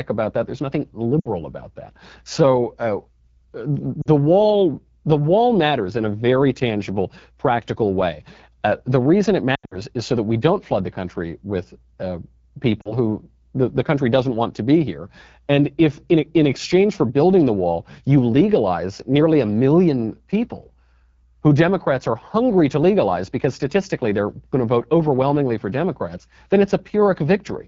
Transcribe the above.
about that. There's nothing liberal about that. So uh, the wall. The wall matters in a very tangible, practical way. Uh, the reason it matters is so that we don't flood the country with uh, people who the, the country doesn't want to be here. And if, in, in exchange for building the wall, you legalize nearly a million people who Democrats are hungry to legalize because statistically they're going to vote overwhelmingly for Democrats, then it's a Pyrrhic victory.